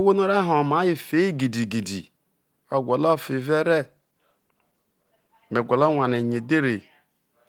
ohwo no ore̱ hoo oma ho̱ efe gidigidi o gwolo fe̱ vere me̱ gwolo wana nya edhere